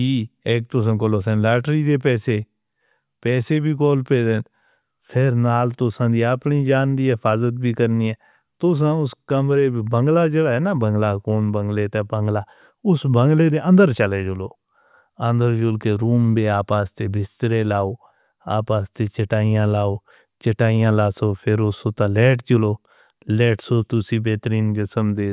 ایک توں سنگ کولوں سینہ لٹری دے پیسے پیسے بھی کول پہدن پھر نال توں سنگ دی اپنی جان دی حفاظت بھی کرنی ہے۔ توں سنگ اس کمرے بنگلہ جڑا ہے نا بنگلہ کون بنگلے تے بنگلہ اس بنگلے دے اندر چلے جلو اندر جل کے روم بے آپاس تے بسترے لاؤ آپاس تے چٹائیاں لاؤ چٹائیاں لاؤ سو پھر سو تا لیٹ جلو لیٹ سو تسی بہترین قسم دے